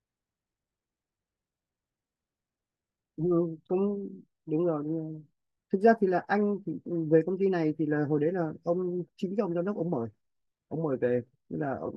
ừ, cũng đúng rồi đúng rồi. thực ra thì là anh thì về công ty này thì là hồi đấy là ông chính cái ông giám đốc ông mở ông mời về tức là ông